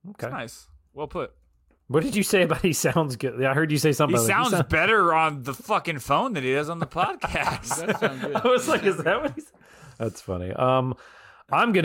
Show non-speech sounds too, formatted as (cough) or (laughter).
Okay. That's nice. Well put. What did you say about he sounds good? I heard you say something. He sounds he sound- better on the fucking phone than he does on the (laughs) podcast. I was like, is that what he's? That's funny. Um, I'm gonna